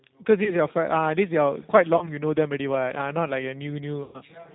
cause this your f~ this is your quite long you know them already what not like your new new